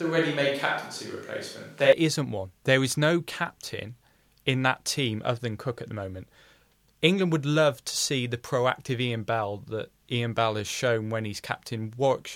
the ready-made captaincy replacement? There isn't one. There is no captain in that team other than Cook at the moment. England would love to see the proactive Ian Bell that Ian Bell has shown when he's captain Warwickshire,